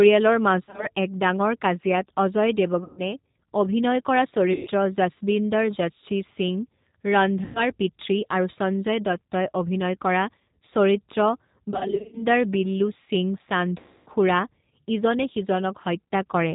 পৰিয়ালৰ মাজৰ এক ডাঙৰ কাজিয়াত অজয় দেৱগনে অভিনয় কৰা চৰিত্ৰ জচবিন্দৰ জচ্চি সিং ৰন্ধাৱাৰ পিতৃ আৰু সঞ্জয় দত্তই অভিনয় কৰা চৰিত্ৰ বলৱিন্দৰ বিল্লু সিং সান্ধুৰ খূড়া ইজনে সিজনক হত্যা কৰে।